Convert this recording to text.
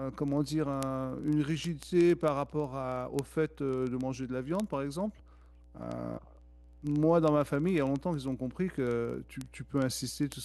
comment dire, un- une rigidité par rapport à- au fait euh, de manger de la viande, par exemple. Euh, moi, dans ma famille, il y a longtemps qu'ils ont compris que tu, tu peux insister, tout